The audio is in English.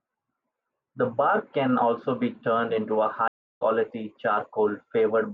The bark can also be turned into a high quality charcoal favoured